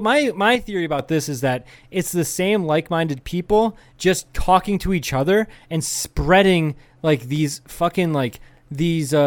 my my theory about this is that it's the same like-minded people just talking to each other and spreading like these fucking like these